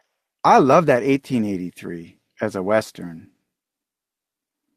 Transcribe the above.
I love that 1883 as a Western.